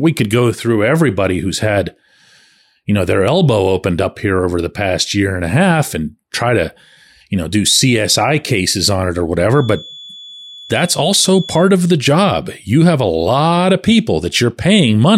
we could go through everybody who's had, you know, their elbow opened up here over the past year and a half and try to, you know, do CSI cases on it or whatever, but that's also part of the job. You have a lot of people that you're paying